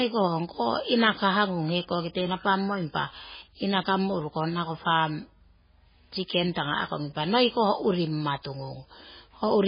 ongi inakah ngung hekokite napammo impa inakammo uruku honnakakong hoo kukuraku hooko "farm chicken" tangakong impa. noi ko urimmatu ngung hoo